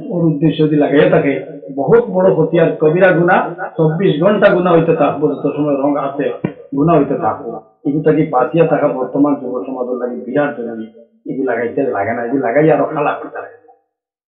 ওর উদ্দেশ্য যদি লাগাইয়া থাকে বহুত বড় ক্ষতি আর কবিরা গুণা চব্বিশ ঘন্টা গুণা হইতে থাকবো যত সময় রং আছে গুণা হইতে থাকবো এগুলো কি বাঁচিয়া থাকা বর্তমান যুব সমাজের লাগে বিরাট জরুরি এগুলো লাগাইতে লাগে না এগুলো লাগাই আরো খালা করতে লাগে